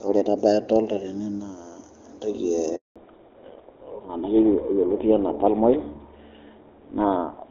Ore taata adolta entoki tene naa entoki lng'anayo yeloti anaa palm oil nss